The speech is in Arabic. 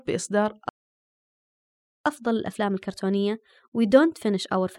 بإصدار أفضل الأفلام الكرتونية We don't finish our